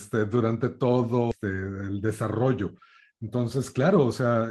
este, durante todo este, el desarrollo. Entonces, claro, o sea,